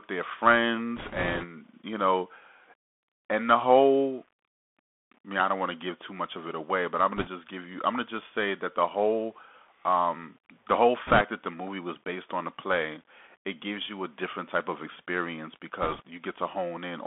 their friends and you know and the whole mean, I don't want to give too much of it away, but I'm gonna just give you. I'm gonna just say that the whole, um, the whole fact that the movie was based on a play, it gives you a different type of experience because you get to hone in